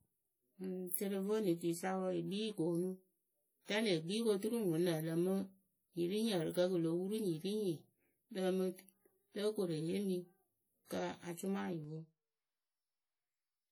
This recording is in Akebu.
Ǝŋ telefoni tuisa wǝǝ yɨ kpii yɨ koonu rɛ lee kpii kɨ oturu ŋwɨ nǝǝ lǝmɨ nyi ri nyi ǝrɨkǝ kɨ lo wuru nyi ri nyi lǝǝmɨ lóo koru eyeemi kɨ acʊma yɨ poŋ.